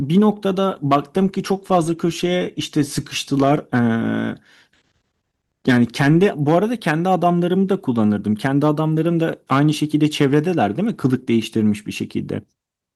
bir noktada baktım ki çok fazla köşeye işte sıkıştılar. Ee, yani kendi bu arada kendi adamlarımı da kullanırdım. Kendi adamlarım da aynı şekilde çevredeler değil mi? Kılık değiştirmiş bir şekilde.